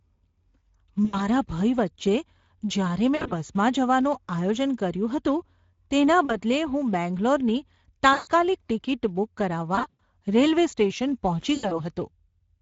મારા ભય વચ્ચે, જ્યારે મેં બસમાં જવાનું આયોજન કર્યું હતું તેના બદલે હું બેંગ્લોરની તાત્કાલિક ટિકિટ બુક કરાવવા રેલવે સ્ટેશન પહોંચી ગયો હતો.